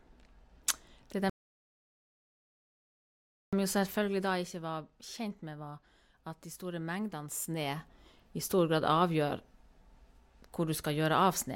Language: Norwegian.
Det dem jo selvfølgelig da ikke var kjent med var at de store mengdene snø i stor grad avgjør hvor du skal gjøre av snøen.